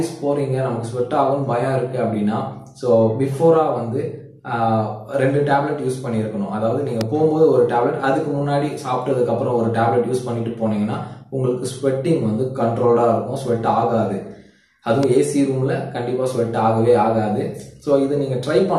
போகிறீங்க நமக்கு ஸ்வெட் ஆகும் பயம் இருக்குது அப்படின்னா ஸோ பிஃபோராக வந்து ரெண்டு டேப்லெட் யூஸ் பண்ணியிருக்கணும் அதாவது நீங்கள் போகும்போது ஒரு டேப்லெட் அதுக்கு முன்னாடி சாப்பிட்டதுக்கப்புறம் ஒரு டேப்லெட் யூஸ் பண்ணிட்டு போனீங்கன்னா உங்களுக்கு ஸ்வெட்டிங் வந்து கண்ட்ரோலாக இருக்கும் ஸ்வெட் ஆகாது அதுவும் ஏசி ரூமில் கண்டிப்பாக ஸ்வெட் ஆகவே ஆகாது ஸோ இதை நீங்கள் ட்ரை